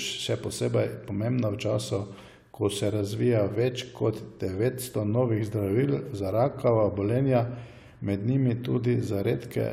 še posebej pomembna v času, ko se razvija več kot devetsto novih zdravil za rakava obolenja, med njimi tudi za redke